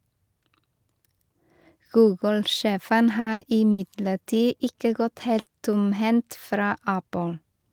Google-sjefen har imidlertid ikke gått helt tomhendt fra Apple.